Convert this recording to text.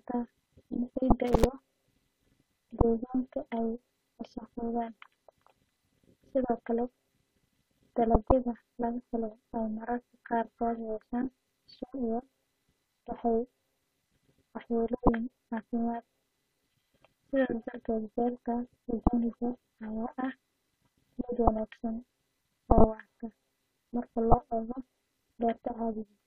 keentaa in ciidda iyo deegaanka ay wasakhoobaan, sidoo kalena dalagyada laga helo ay mararka qaarkood yeeshaan sun iyo waxyeellooyin caafimaad. Sidaas darteed, berta ogaaniga ayaa ah mid wanaagsan oo waarta marka loo eego berta cadhiga.